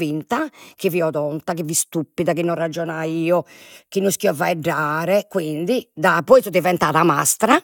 cunvinta chi fio tonta, chi fio istupida, chi non rajonaio, chi no ischio faeddare, quindi da, poi so diventada,